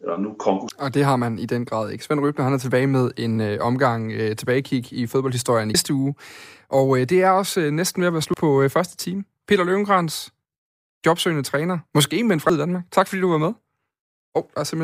eller nu Kongos Og det har man i den grad ikke. Svend Rybner, han er tilbage med en øh, omgang øh, tilbagekig i fodboldhistorien næste uge. Og øh, det er også øh, næsten ved at være slut på øh, første time. Peter Løvengræns, jobsøgende træner, måske med en fremtid i Danmark. Tak fordi du var med. Åh, oh, der er simpelthen